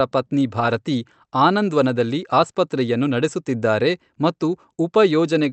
ಪತ್ನಿ ಭಾರತಿ ಆನಂದ್ವನದಲ್ಲಿ ಆಸ್ಪತ್ರೆಯನ್ನು ನಡೆಸುತ್ತಿದ್ದಾರೆ ಮತ್ತು ಉಪ ಯೋಜನೆಗಳ